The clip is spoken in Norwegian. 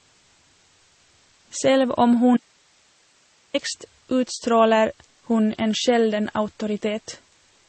Selv om hun vekst, utstråler hun en sjelden autoritet.